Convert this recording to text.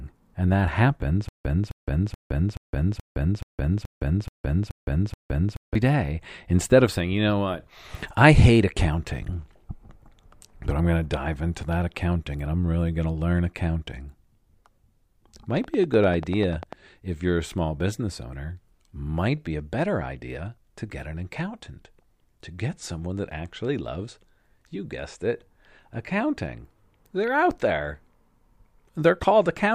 And that happens day instead of saying, you know what, I hate accounting, but I'm going to dive into that accounting and I'm really going to learn accounting. Might be a good idea if you're a small business owner, might be a better idea to get an accountant, to get someone that actually loves, you guessed it, accounting. They're out there. They're called